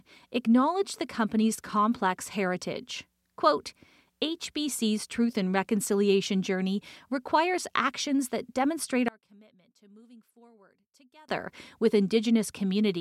acknowledged the company's complex heritage. Quote, HBC's Truth and Reconciliation journey requires actions that demonstrate our commitment to moving forward together with Indigenous communities,